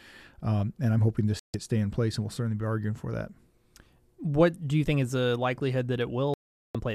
Um, and I'm hoping to it stay in place, and we'll certainly be arguing for that. What do you think is the likelihood that it will in place?